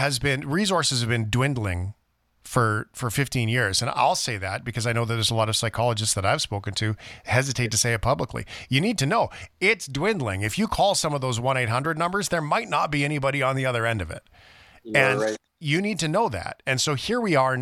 has been resources have been dwindling for for 15 years and I'll say that because I know that there's a lot of psychologists that I've spoken to hesitate to say it publicly. You need to know it's dwindling. If you call some of those 1-800 numbers, there might not be anybody on the other end of it. Yeah, and right you need to know that. And so here we are.